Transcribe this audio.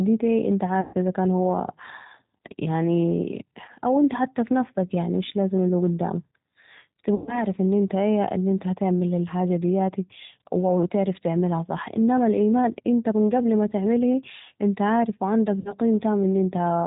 ديتي أو أنت حتى في نفسك سيبك من الي قدامك ، بتبقي عارف أن أنت هتعمل الحاجة دياتي و هتعملها صح ، انما الايمان أنت من قبل ما تعملها أنت عارف و عندم يقين تام أن أنت